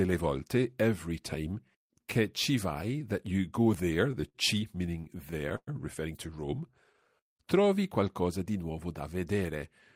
le volte, every time, che ci vai, that you go there, the ci meaning there, referring to Rome, trovi qualcosa di nuovo da vedere.